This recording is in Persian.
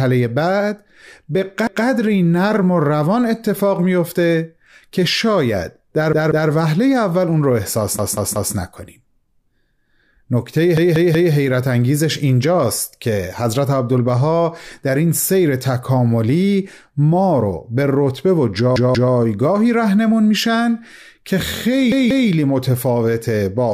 مرحله بعد به قدری نرم و روان اتفاق میفته که شاید در وهله اول اون رو احساس نکنیم نکته حیرت انگیزش اینجاست که حضرت عبدالبها در این سیر تکاملی ما رو به رتبه و جایگاهی رهنمون میشن که خیلی متفاوته با